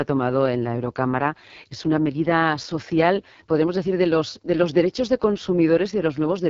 tomado en la Eurocámara, es una medida social, podríamos decir, de los, derechos de consumidores y de los nuevos